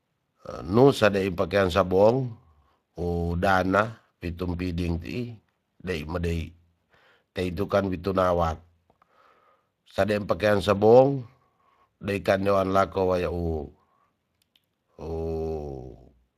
nu sadei pakean sabong u dana wi tumpiding tii dei ma dei teitu kan wi tunawang sa dem pakeang sabong dei kando wa lako waya u